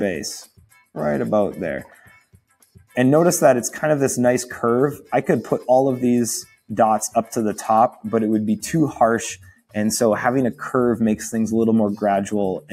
bass, right about there. And notice that it's kind of this nice curve. I could put all of these dots up to the top, but it would be too harsh. And so having a curve makes things a little more gradual